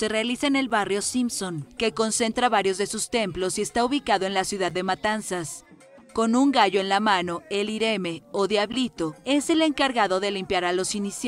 se realiza en el barrio Simpson, que concentra varios de sus templos y está ubicado en la ciudad de Matanzas. Con un gallo en la mano, el Ireme o Diablito es el encargado de limpiar a los